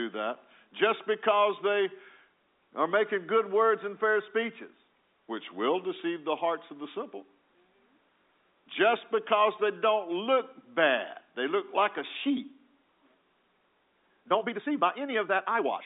that. Just because they are making good words and fair speeches, which will deceive the hearts of the simple. Just because they don't look bad, they look like a sheep. Don't be deceived by any of that eyewash.